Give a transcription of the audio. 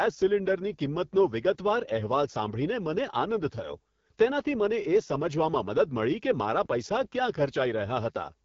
Gas સિલિન્ડરની કિંમતનો વિગતવાર અહેવાલ સાંભળીને મને આનંદ થયો. તેનાથી મને એ સમજવામાં મદદ મળી કે મારા પૈસા ક્યાં ખર્ચાઈ રહ્યા હતા.